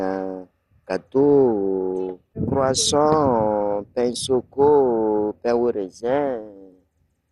gateau, croissant, pain choco, pain au raisin,